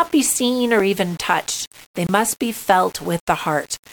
be seen or even touched. They must be felt with the heart.